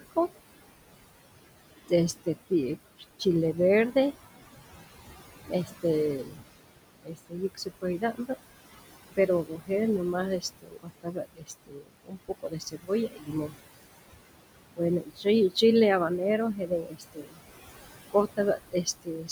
este ti'yäk chile verde, este este yäkse päjita'mpä pero jete namas nkojtapya't este un poco de cebolla y limonh, bueno y sei chile abanero jete este nkojtapya't este